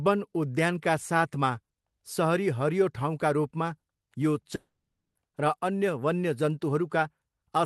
कब्बन उद्यानका साथमा सहरी हरियो ठाउँका रूपमा, यो र अन्य वन्यजन्तुहरूका